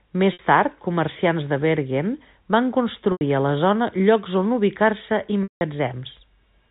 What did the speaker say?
Més tard, comerciants de Bergen van construir a la zona llocs on ubicar-se i magatzems.